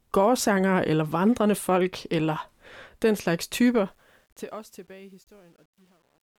gårdsanger, eller vandrende folk, eller den slags typer, til os tilbage i historien, og de har jo også